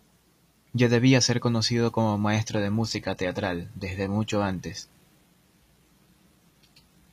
Ya debía ser conocido como maestro de música teatral desde mucho antes.